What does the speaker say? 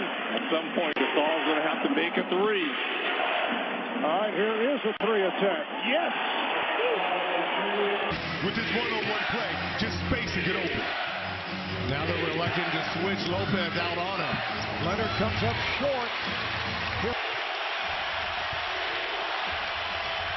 At some point, Gasol's going to have to make a three. All right, here is a three attack. Yes! With this one-on-one play, just space it get open. Now they're reluctant to switch Lopez out on him. Leonard comes up short.